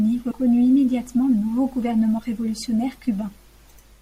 reconnut immédiatement le nouveau gouvernement révolutionnaire cubain.